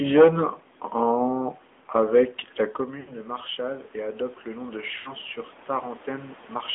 fusionne en avec la commune de Marchal et adopte le nom de Champs-sur-Tarentaine-Marchal.